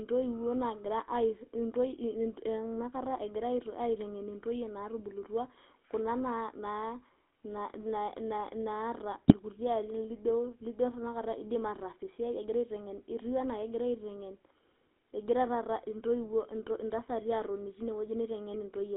intoiwuo naagira aitengen intoyie naatubulutua, naata ilkuti arin naagira aas esiai. etiu anaa kegira aitengen intoyie